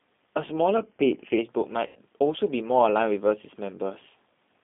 a smaller paid Facebook might also be more aligned with us its members